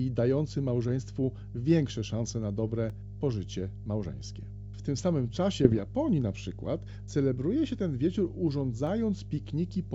dający małżeństwu większe szanse na dobre pożycie małżeńskie. W tym samym czasie w Japonii na przykład celebruje się ten wieczór urządzając pikniki